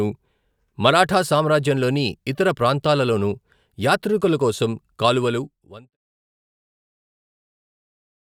మరాఠా సామ్రాజ్యంలోని ఇతర ప్రాంతాలలోను యాత్రికుల కోసం కాలువలు, వంతెనలు, దేవాలయాలు, సత్రాలు నిర్మించారు.